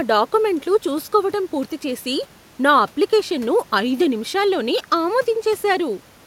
డాక్యుమెంట్లు చూస్కోవటం పూర్తి చేసి, నా అప్లికేషన్ను ఐదు నిమిషాల్లోనే ఆమోదించేశారు!